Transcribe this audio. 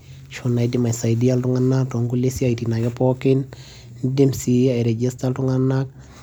ashu naidim aisaidia iltung'anak tonkulie siaitin ake pookin nidim sii aerejesta iltung'anak